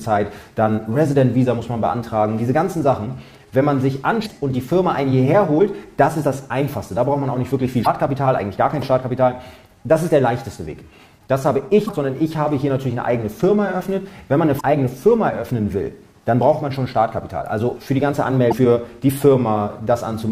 Zeit, dann Resident Visa muss man beantragen, diese ganzen Sachen. Wenn man sich anstellen und die Firma einen hierher holt, das ist das Einfachste. Da braucht man auch nicht wirklich viel Startkapital, eigentlich gar kein Startkapital. Das ist der leichteste Weg. Das habe ich sondern ich habe hier natürlich eine eigene Firma eröffnet. Wenn man eine eigene Firma eröffnen will, dann braucht man schon Startkapital. Also für die ganze Anmeldung, für die Firma das